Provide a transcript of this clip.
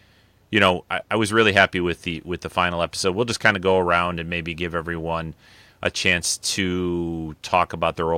you know I, I was really happy with the with the final episode. We'll just kind of go around and maybe give everyone a chance to talk about their